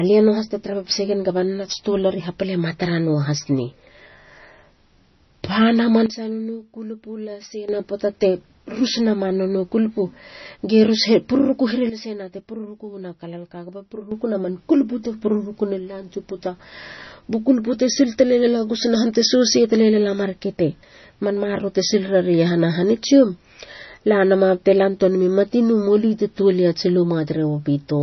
balia nuahas te tara pepesegen guba toular i hapala ma tara nuahas nei. Pan hamasa namu kulupu la seina. puata te rus nama nono kulupu ge pururuku here lasena te pururuku wana ka. gube pururukuna. man kulupu te pururuku tesil talelala gusuna han. te sosei tala lala mar kete. man maroro tesilirara iahana han tsiom. lanama bate lantuani matinu moli te tuol ya tsi luma tere wapito